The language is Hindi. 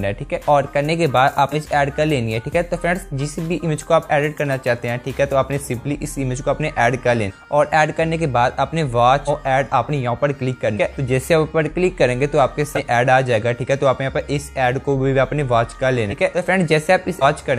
है ठीक है और करने के बाद आपने इमेज ऐड कर लेनी है ठीक है तो फ्रेंड्स जिस भी इमेज को आप एडिट करना चाहते हैं ठीक है तो आपने सिंपली इस इमेज को आपने ऐड कर लेना और ऐड करने के बाद आपने वॉच ऐड आपने यहाँ पर क्लिक करना है तो जैसे आप ऊपर क्लिक करेंगे तो आपके सामने ऐड आ जाएगा ठीक है तो आप यहाँ पर इस ऐड को भी आपने वॉच कर लेना ठीक है तो फ्रेंड जैसे आप इस वॉच